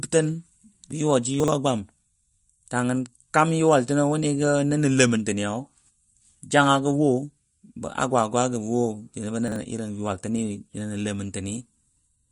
təbtɨn. bə yuwa ji yuwa gwam, tangən yuwal tənɔ wuni nən nə leməni, janga gɔ, bə agwagwa gɔ wo irin yuwal təni nə lemən təntɨni,